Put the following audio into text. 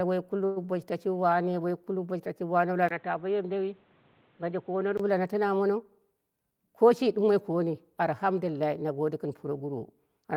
woi boshi tashiu wane woi boshi tashi wane na ɓale ana ta boye mɨdeiyi ganjo kono bɨla na tano amono. ko shi ɗumoi koni alhamdulillahi na gode gɨn puroguruwu ana